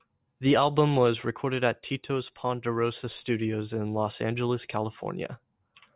The album was recorded at Tito's Ponderosa Studios in Los Angeles, California.